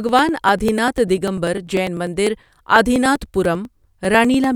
بھگوان آدی ناتھ دگمبر جین مندر Adinathpuram, Ranila